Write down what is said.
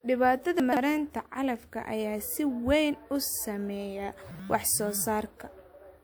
Dhibaatada maaraynta calafka ayaa si weyn u saameeya wax soo saarka.